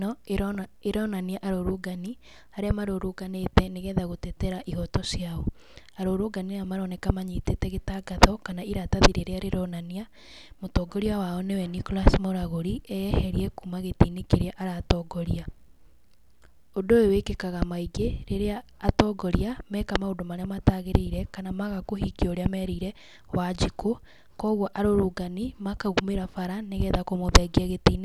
ĩno, ĩrona ĩronania arũrũngani, arĩa marũrũnganĩte nĩgetha gũtetera ihoto ciao, arũrũngani aya maroneka manyitĩte gĩtangatho, kana iratathi rĩrĩa rĩronania mũtongoria wao nĩwe Nicholas Mũragũri, eyeherie kuuma gĩtĩ-inĩ kĩrĩa aratongoria, ũndũ ũyũ wĩkĩkaga maingĩ rĩrĩa atongoria meka maũndũ marĩa matagĩrĩire, kana maga kũhingia ũrĩa merĩire Wanjiku, koguo arũrũngani makaumĩra bara, nĩgetha kũmũthengia gĩtĩ-inĩ